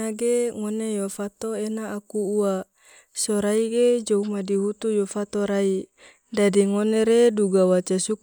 ge ngone yo fato ena aku ua, sorai ge jou madihutu yo fato rai, dadi ngone re duga waca sukur